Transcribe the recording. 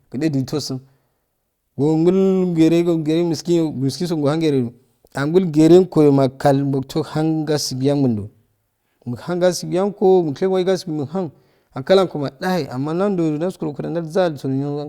jin eh ginto sum gokul gereko gere miskinyo miskinso uhan gereju umkul gerekoyamakal boltohan gasibo angunjo mahan gasibihako mushego we gasibe muhan angalago majahe amma nando ju naskurongo dai zaiso niro